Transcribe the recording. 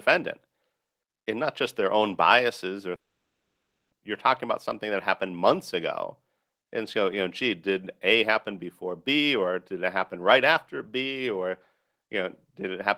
defendant. And not just their own biases or you're talking about something that happened months ago. And so, you know, gee, did A happen before B or did it happen right after B or, you know, did it happen